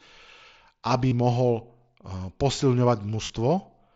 aby mohol eh, posilňovať mužstvo.